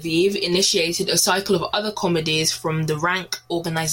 initiated a cycle of other comedies from the Rank Organisation.